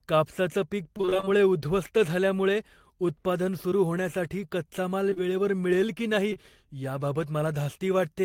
कापसाचं पीक पुरामुळे उद्ध्वस्त झाल्यामुळे उत्पादन सुरू होण्यासाठी कच्चा माल वेळेवर मिळेल की नाही याबाबत मला धास्ती वाटतेय.